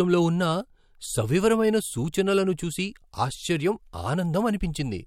ఉన్న సవివరమైన సూచనలను చూసి ఆశ్చర్యం, ఆనందం అనిపించింది.